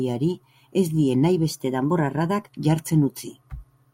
ez die nahi beste danbor-arradak jartzen utzi.